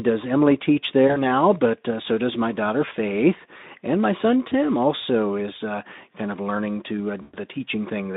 does Emily teach there now, but uh, so does my daughter Faith. And my son Tim also is uh, kind of learning to uh, do the teaching thing